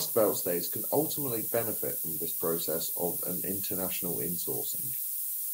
Rustbelt states can ultimately benefit from this process of an international insourcing.